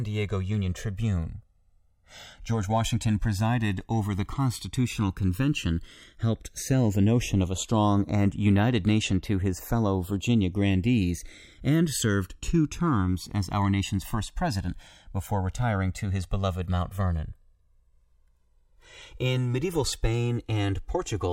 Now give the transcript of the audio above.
Diego Union Tribune. George Washington presided over the Constitutional Convention, helped sell the notion of a strong and united nation to his fellow Virginia grandees, and served two terms as our nation's first president before retiring to his beloved Mount Vernon. In medieval Spain and Portugal,